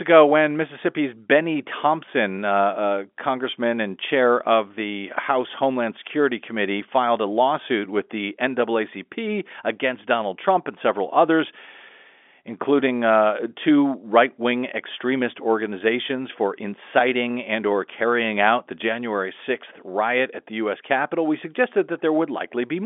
ago when Mississippi's Bennie Thompson, uh, uh, congressman and chair of the House Homeland Security Committee, filed a lawsuit with the NAACP against Donald Trump and several others. Including uh, two right-wing extremist organizations for inciting and/or carrying out the January 6th riot at the U.S. Capitol, we suggested that there would likely be